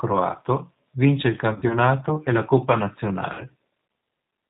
croato vince il campionato e la coppa nazionale.